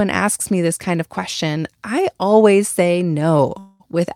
asks me this kind of question, I always say no without